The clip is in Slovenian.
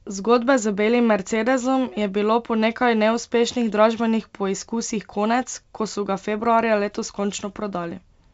Zgodbe z belim mercedesom je bilo po nekaj neuspešnih dražbenih poizkusih konec, ko so ga februarja letos končno prodali.